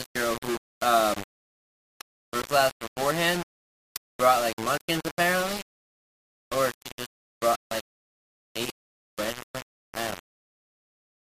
girl who, um, for class beforehand, brought like munchkins apparently. Or if she just brought like eight randomly. I don't know.